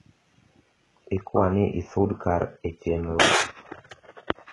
ikwani isud kar e chenro